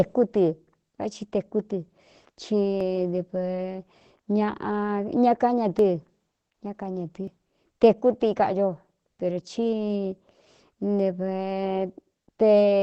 tēkúɨvá thi tēkú tɨ ci ñaꞌa ña káña tɨ ña kaña tɨ tēkú tɨ ikaꞌa ño per í nevte